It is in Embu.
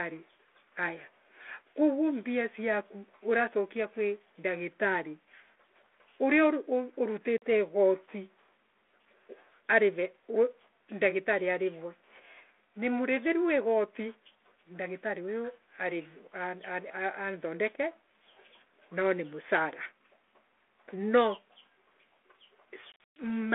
Ayaa. Koguo mbia ciaku uracokia kwi ndagitari uria urutite igoti ndagitari avirwe. Nimuviviru igoti dagitari uyu avirwe a- a- anthodeke no ni mucara. Noo Ma